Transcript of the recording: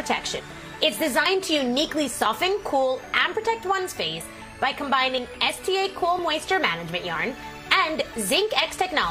protection. It's designed to uniquely soften, cool, and protect one's face by combining STA Cool Moisture Management Yarn and Zinc X Technologies